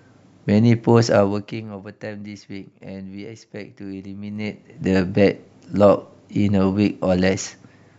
many post are working overtime this week and we expect to eliminate the backlog in a week or less